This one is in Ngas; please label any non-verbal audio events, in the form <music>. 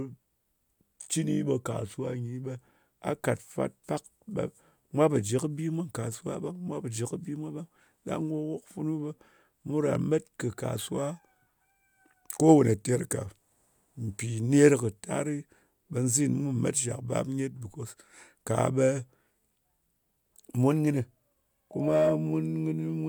cɨni ɓe kasuwa nyi, ɓe a kàt fwat. Pak ɓe mwa pò ji kɨ bi mwa nkasuwa ɓang. Mwa pò ji kɨ bi mwa ɓang. Ɗang ko wok funu ɓe mu ran met kɨ kasuwa <noise> ko wane ter ka. Mpì ner kɨ tari, ɓe nzin kùm met shak bap nyet. Bɛcause, ka ɓe mun kɨnɨ. Kuma mun